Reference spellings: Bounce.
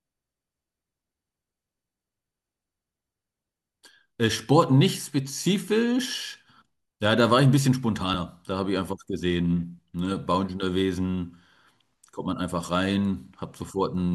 Äh, Sport nicht spezifisch. Ja, da war ich ein bisschen spontaner. Da habe ich einfach gesehen, ne, Bounce gewesen, kommt man einfach rein, habe sofort